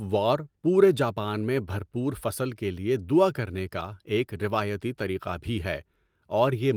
وار پورے جاپان میں بھرپور فصل کے لیے دعا کرنے کا ایک روایتی طریقہ بھی ہے اور یہ